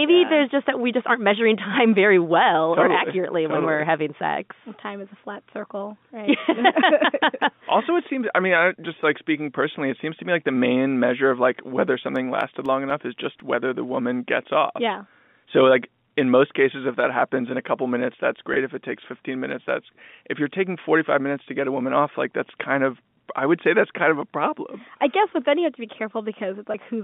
maybe yeah. there's just that we just aren't measuring time very well totally. or accurately totally. when we're having sex. time is a flat circle, right? also, it seems. I mean, I, just like speaking personally, it seems to me like the main measure of like whether something lasted long enough is just whether the woman gets off. Yeah. So like in most cases, if that happens in a couple minutes, that's great. If it takes 15 minutes, that's if you're taking 45 minutes to get a woman off, like that's kind of I would say that's kind of a problem. I guess, but then you have to be careful because it's like whose